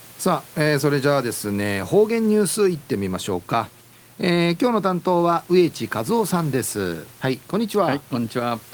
さあ、えー、それじゃあですね方言ニュース行ってみましょうか、えー、今日の担当は上地和夫さんですはいこんにちははいこんにちは